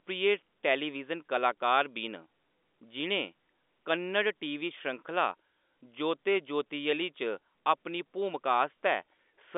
television कलाकार बी न, जि'नें कन्नड़ टीवी श्रृंखला जोते जोतेयलि च अपनी भूमका आस्तै